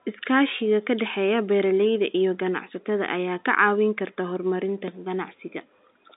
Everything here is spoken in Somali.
Iskaashiga ka dhexeeya beeralayda iyo ganacsatada ayaa ka caawiya horumarinta ganacsiga.